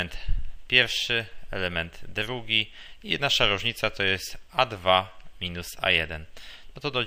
pierwszy, element drugi i nasza różnica to jest A2 minus A1. No to do